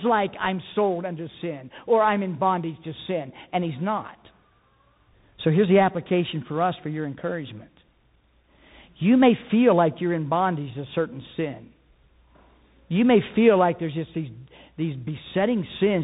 like I'm sold under sin or I'm in bondage to sin, and he's not. So here's the application for us for your encouragement. You may feel like you're in bondage to certain sin. You may feel like there's just these, these besetting sins